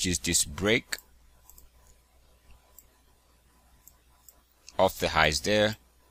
is this break of the highs there